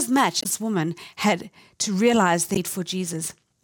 as much this woman had to realize their need for Jesus.